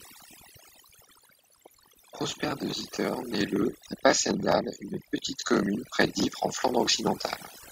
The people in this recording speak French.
Prosper de Zitter nait le à Passendale, une petite commune près d'Ypres en Flandre-Occidentale.